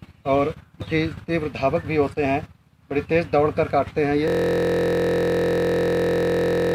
और बहुत ही तीव्र धावक भी होते हैं बड़ी तेज़ दौड़ कर काटते हैं ये